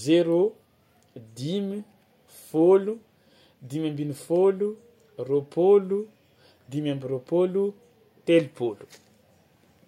Zéro, dimy, fôlo, dimy ambinifôlo, roapôlo, dimy amby roapôlo, telopôlo.